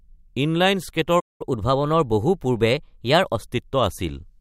Inline স্কেটৰ উদ্ভাৱনৰ বহু পূৰ্বে ইয়াৰ অস্তিত্ব আছিল।